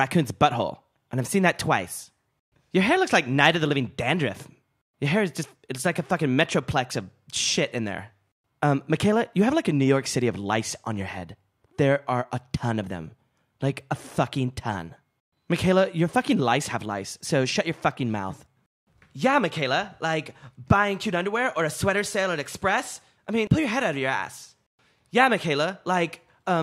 raccoon's butthole, and I've seen that twice. Your hair looks like Night of the Living Dandruff. Your hair is just, it's like a fucking metroplex of shit in there. Um, Mikayla, you have like a New York City of lice on your head. There are a ton of them. Like a fucking ton. Mikayla, your fucking lice have lice, so shut your fucking mouth. Yeah, Mikayla, like buying cute underwear or a sweater sale at Express? I mean, pull your head out of your ass. Yeah, Mikayla, like um,